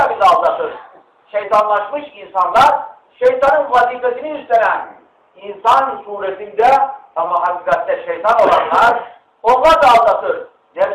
da bizi aldatır. Şeytanlaşmış insanlar şeytanın vazifesini üstlenen insan suretinde ama hakikatte şeytan olanlar onlar da aldatır. Nefsi